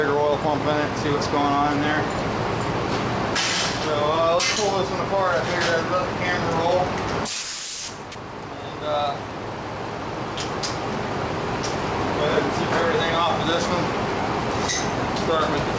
bigger oil pump in it, see what's going on in there. So uh, let's pull this one apart. I figured I'd let the camera roll.